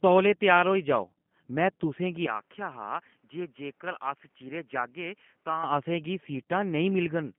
तौले त्यार होई जाओ! में तुसें गी आखेआ हा जे जेकर अस चिरें जाह्‌गे तां असें गी सीटां नेईं मिलङन।